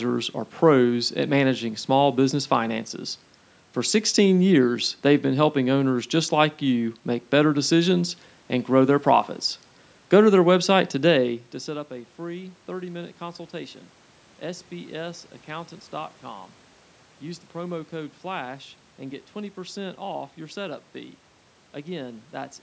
are pros at managing small business finances. For 16 years, they've been helping owners just like you make better decisions and grow their profits. Go to their website today to set up a free 30 minute consultation, sbsaccountants.com. Use the promo code FLASH and get 20% off your setup fee. Again, that's